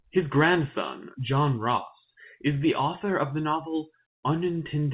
His grandson, John Ross is the author of the novel "Unintended